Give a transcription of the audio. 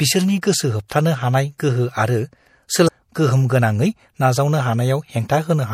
बिसोरनि गोसो होथाबनो हानाय गोहो आरो गोहोमगोनाङै नाजावनो हानायाव हेंथा होनो